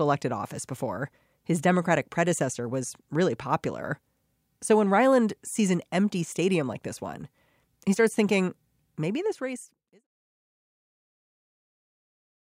elected office before. His Democratic predecessor was really popular. So when Ryland sees an empty stadium like this one, he starts thinking maybe this race is up for grabs on one side, we're wondering,